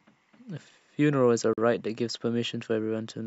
A funeral is A ritual that gives permission for everyone to